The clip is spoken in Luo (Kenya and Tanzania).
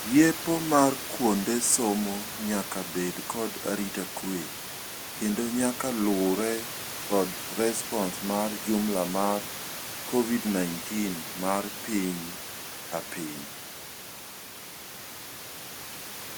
Yiepo mar kuonde somo nyaka bed kod arita kwee kondo nyaka luure kod response ma jumla mar COVID-19 mar piny kapiny.